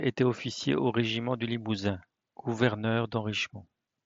était officier au régiment du Limousin, gouverneur d'Henrichemont.